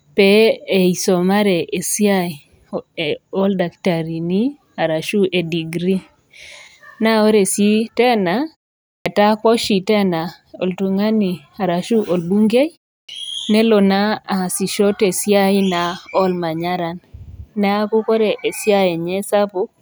pee eisomare esiai e oldakitarini arashu e degree naa ore sii tena etaakua oshi tena oltung'ani arashu olbungei nelo naa aasisho tesiai naa olmanyara naaku kore esiai enye sapuk